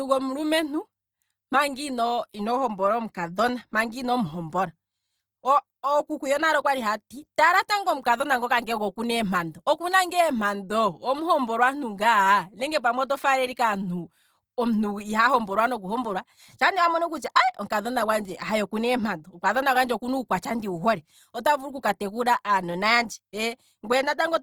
gomulumentu manga ino hombola omukadhona, manga inomu homboka, ookuku yonale okwali haati, tala tango omukadhona ngoka ngele okuna eempando, okuna ngaa empando? Omuhombolwa ntu ngaa, nenge pamwe oto faalele ike aantu omuntu iha hombolwa noku hombolwa, shaa ne wamono kutya omukadhona gwandje okuna eempando, omukadhona gwandje okuna uukwatya ndiwu hole, ota vulu oku katekula aanona yandje eee, ngweye natango